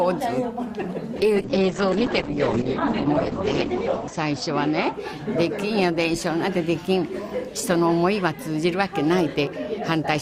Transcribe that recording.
を映像を見てるように思えて最初はねできんよ伝承なんてできん人の思いは通じるわけないって反対